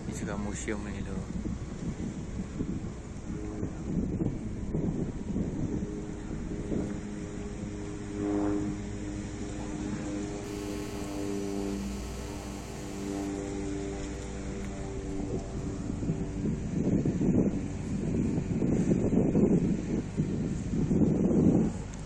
juga museum ini loh